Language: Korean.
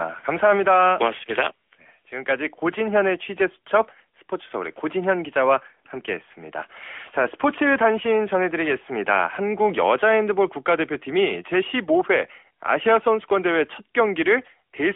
감사합니다. 고맙습니다. 네, 지금까지 고진현의 취재 수첩 스포츠 서울의 고진현 기자와 함께했습니다. 자 스포츠 단신 전해드리겠습니다. 한국 여자 핸드볼 국가대표팀이 제15회 아시아 선수권 대회 첫 경기를